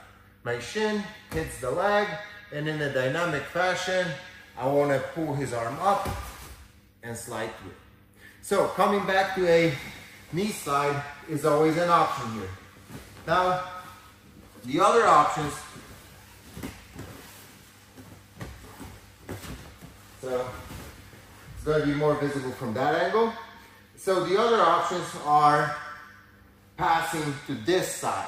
My shin hits the leg, and in a dynamic fashion, I want to pull his arm up and slide through. So coming back to a knee slide is always an option here. Now, the other options, so it's going to be more visible from that angle. So the other options are passing to this side,